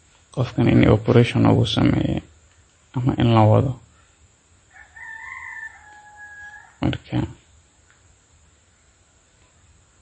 qofkan in operation lagu sameeye in loo wado, marka